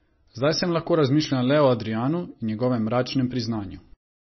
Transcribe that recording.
Zdaj sem lahko razmišljala le o Adrijanu in njegovem mračnem priznanju.